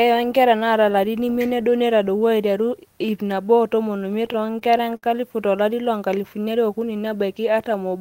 keeya oonkera naata ilarin imiet nedou netadouo aiteru 115 toonkera 1000 tolari le 2003 nebaiki 41